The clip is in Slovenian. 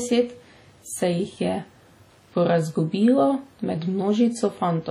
se jih je porazgubilo med množico fantov.